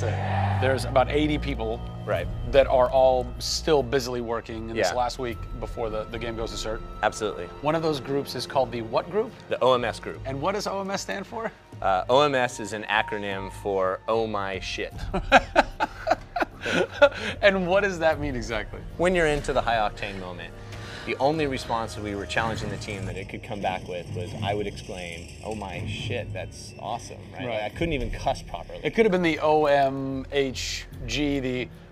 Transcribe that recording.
saying. There's about 80 people right. that are all still busily working in yeah. this last week before the, the game goes to cert. Absolutely. One of those groups is called the what group? The OMS group. And what does OMS stand for? Uh, OMS is an acronym for Oh My Shit. and what does that mean exactly? When you're into the high octane moment, the only response that we were challenging the team that it could come back with was I would exclaim, oh my shit, that's awesome, right? right. Like, I couldn't even cuss properly. It could have been the O-M-H-G, the